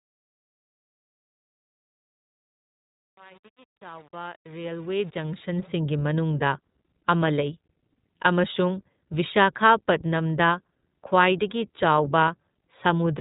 ꯔꯥꯖ꯭ꯌ ꯑꯁꯤꯗ ꯕꯤꯖꯌꯋꯥꯔꯥꯗ ꯈ꯭ꯋꯥꯏꯗꯒꯤ ꯆꯥꯎꯕ ꯔꯦꯜꯋꯦ ꯖꯪꯁꯟꯁꯤꯡꯒꯤ ꯃꯅꯨꯡꯗ ꯑꯃ ꯂꯩ ꯑꯃꯁꯨꯡ ꯕꯤꯁꯥꯈꯥꯄꯠꯅꯝꯗ ꯈ꯭ꯋꯥꯏꯗꯒꯤ ꯆꯥꯎꯕ ꯁꯃꯨꯗ꯭ꯔ